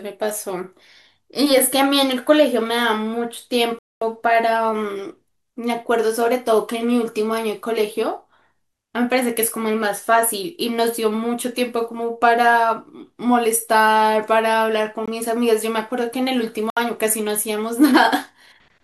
me pasó. Y es que a mí en el colegio me daba mucho tiempo para, mm, me acuerdo sobre todo que en mi último año de colegio, me parece que es como el más fácil y nos dio mucho tiempo como para molestar, para hablar con mis amigas. Yo me acuerdo que en el último año casi no hacíamos nada